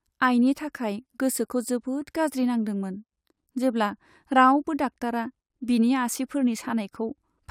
आइनि थाखाय गोसोखौ जोबोद गाज्रि नांदोंमोन, जेब्ला रावबो डाक्टारा बिनि आसिफोरनि सानायखौ